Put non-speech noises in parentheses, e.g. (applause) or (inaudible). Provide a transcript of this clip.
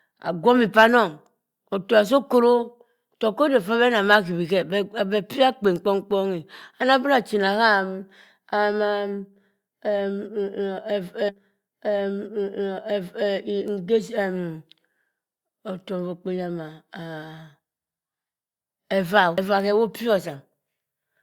. Agwomi panong ofara asokoro, otokhode ffabeh amah khibhi khe o. Beh pibha akpen kpong kpong e. Anabra china ham em em em (unintelligible) okpen yan mah o? Effa khe-wo pyibhozam.